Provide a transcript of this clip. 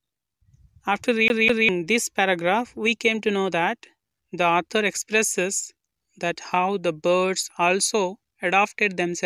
After reading this paragraph, we came to know that the author expresses that how the birds also adapted themselves